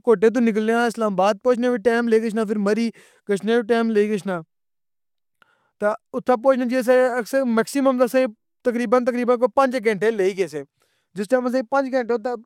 کو ٹے توں نکلنییاں اس اسلام اباد پہنچنے وی ٹیم لگی گچھنا فِر مری غشنے وی ٹیم لگی غشنا تا اُتا پہنچنے جی اسیں میکسیمم اسی تقریبا تقریبا کوئی پنج ِہیک کنٹے لگی غشنے جس ٹیم اسیں پنج کینٹے اتے